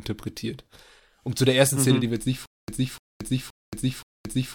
interpretiert. Um zu der ersten Szene, mhm. die wir jetzt nicht